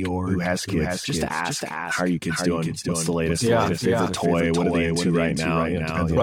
org who has kids, just to ask, how are you kids doing? What's the latest? Yeah. What's their favorite toy? What are they into right now? You know,